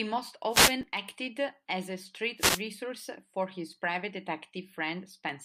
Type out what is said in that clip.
most often acted as a street resource for his private detective friend Spenser.